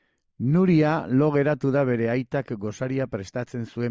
Nuria lo geratu da bere aitak gosaria prestatzen zuen